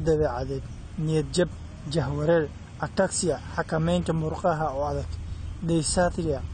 dabeecadeed, niyad-jab, jahawareer, ataxia (xakamaynta murqaha oo adag), dysarthria,